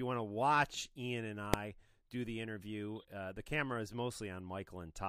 you want to watch Ian and I, do the interview. Uh, the camera is mostly on Michael and